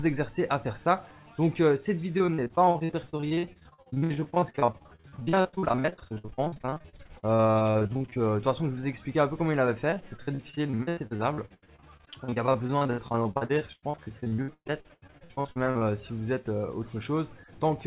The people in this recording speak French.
exercer à faire ça. Donc euh, cette vidéo n'est pas en répertorié, mais je pense qu'il va bientôt la mettre, je pense. Hein. Euh, donc, euh, de toute façon, je vous ai expliqué un peu comment il avait fait. C'est très difficile, mais c'est faisable. Donc, il n'y a pas besoin d'être un lampadaire. Je pense que c'est mieux, peut-être. Je pense que même euh, si vous êtes autre chose, tant